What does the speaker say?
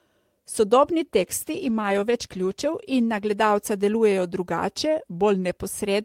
Sodobni teksti imajo več ključev in na gledalca delujejo drugače, bolj neposredno,